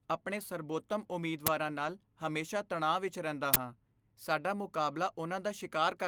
ਆਪਣੇ ਸਰਬੋਤਮ ਉਮੀਦਵਾਰਾਂ ਨਾਲ ਹਮੇਸ਼ਾ ਤਣਾਅ ਵਿੱਚ ਰਹਿੰਦਾ ਹਾਂ। ਸਾਡਾ ਮੁਕਾਬਲਾ ਉਨ੍ਹਾਂ ਦਾ ਸ਼ਿਕਾਰ